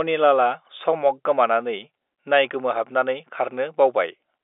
मनिलालआ समक गोमानानै नाइगोमोहाबनानै खारनो बावबाय